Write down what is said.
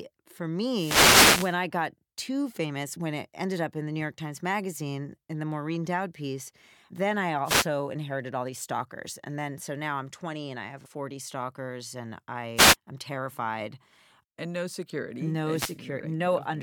for me, when I got too famous when it ended up in the New York Times Magazine in the Maureen Dowd piece. Then I also inherited all these stalkers. And then, so now I'm 20 and I have 40 stalkers and I, I'm terrified. And no security. No security. No